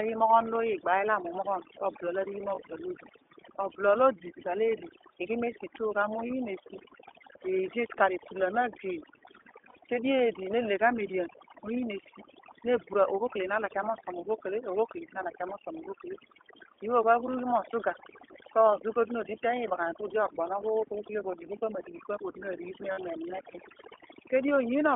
mo blol adighi moblol odi oblol odi izal eedi inegheni